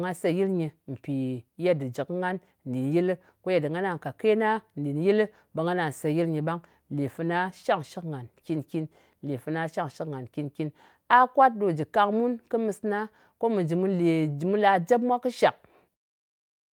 nga seyɨl nyɨ mpì yedda jɨ kɨ ngan nɗin yɨlɨ, ko yedda ngana ka kena nɗin yɨlɨ ɓe ngana seyɨl nyɨ ɓang. Lè fana shangshɨk ngan nkin-kin. Lè fana shangshɨk ngan nkin-kin. A kwat ɗo jɨ kang mun kɨ mɨsna ko mu jɨ mu lè, mu la jep mwa kɨ shak. Tè mu jɨ mu la jep